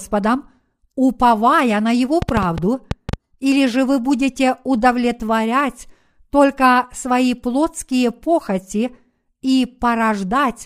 Господом, уповая на Его правду – или же вы будете удовлетворять только свои плотские похоти и порождать